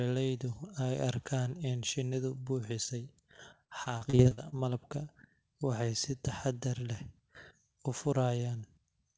beeralaydu ay arkaan in shinnihu buuxisay xaaqyada malabka, waxay si taxaddar leh u furayaan